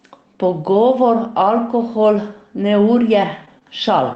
Pogovor, alkohol, neurje, šal.